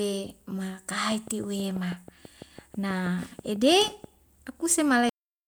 ume makai tiwema akuse malestari